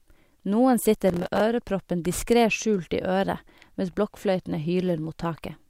Noen sitter med øreproppen diskret skjult i øret, mens blokkfløytene hyler mot taket.